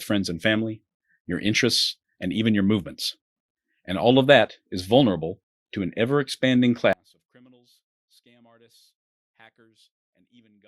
friends and family, your interests, and even your movements. And all of that is vulnerable to an ever expanding class of criminals, scam artists, hackers, and even